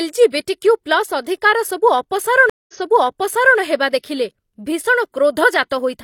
L G B T Q plus ଅଧିକାରସବୁ ଅପସାରଣ ହେବା ଦେଖିଲେ ଭୀଷଣ କ୍ରୋଧ ଜାତହୋଇଥାଏ।